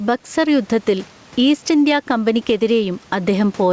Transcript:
ബക്സർ യുദ്ധത്തിൽ East India കമ്പനിക്കെതിരെയും അദ്ദേഹം